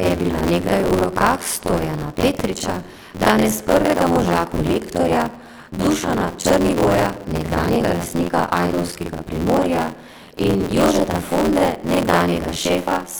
je bila nekdaj v rokah Stojana Petriča, danes prvega moža Kolektorja, Dušana Črnigoja, nekdanjega lastnika ajdovskega Primorja, in Jožeta Funde, nekdanjega šefa